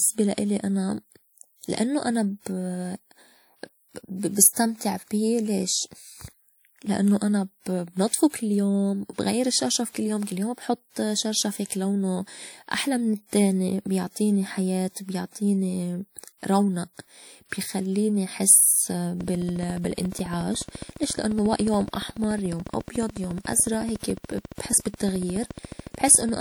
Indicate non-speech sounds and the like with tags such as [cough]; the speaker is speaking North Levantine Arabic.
لألي أنا لأنوا أنا ب- ب- بستمتع في ليش؟ [noise] لأنّو أنا ب- بنضفو كل يوم، بغيّر الشّرشف كل يوم، كل يوم بحُط شرشف هيك لونه أحلى من التّاني بيعطيني حياة بيعطيني رونئ بي خلّيني حس بال- بالانتعاش ليش؟ لأنّه و يوم أحمر، يوم أبيض، يوم أزرق هيكي بح- بحس بالتغير بحس إنّو